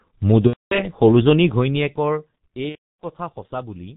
মুদৈয়ে সৰুজনী ঘৈণীয়েকৰ কথা সঁচা বুলি